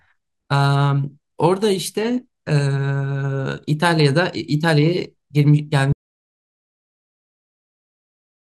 Am, orada işte eee, İtalya'da İtalya'ya gelmiş, gelmiş olmuştu.